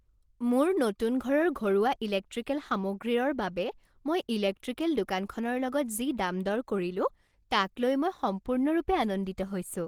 মোৰ নতুন ঘৰৰ ঘৰুৱা ইলেক্ট্ৰিকেল সামগ্ৰীৰৰ বাবে মই ইলেক্ট্ৰিকেল দোকানখনৰ লগত যি দাম দৰ কৰিলো তাক লৈ মই সম্পূৰ্ণৰূপে আনন্দিত হৈছোঁ।